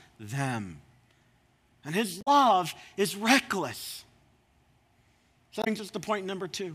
them. And His love is reckless. So brings us to point number two.